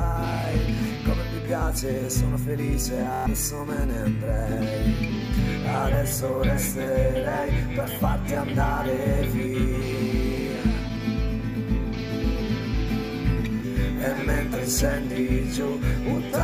sai. Come mi piace, sono felice, adesso me ne andrei. Adesso resterei per farti andare via. E mentre scendi giù, butta